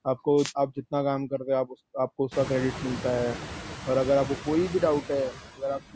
आपको आप जितना काम करते हो आप उस आपको उसका क्रेडिट मिलता है और अगर आपको कोई भी डाउट है अगर आपको